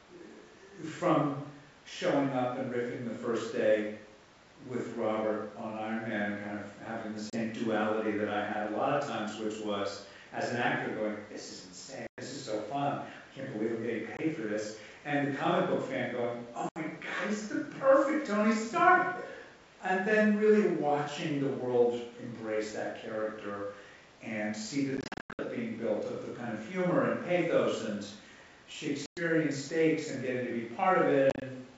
uh, from showing up and riffing the first day with Robert on Iron Man and kind of having the same duality that I had a lot of times, which was as an actor going, This is insane. This is so fun. I can't believe I'm getting paid for this. And the comic book fan going, Oh my God, he's the perfect Tony Stark. and then really watching the world embrace that character and see the template being built of the kind of humor and pathos and Shakespearean stakes and getting to be part of it and